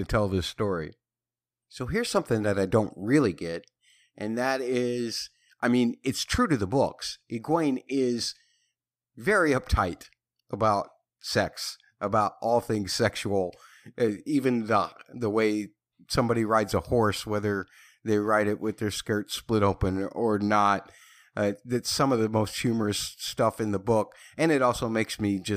tell this story. So here's something that I don't really get, and that is I mean, it's true to the books. Egwene is very uptight about sex, about all things sexual, uh, even the the way somebody rides a horse, whether they ride it with their skirt split open or not. Uh, that's some of the most humorous stuff in the book, and it also makes me just